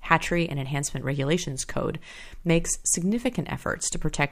Hatchery and Enhancement Regulations Code, makes significant efforts to protect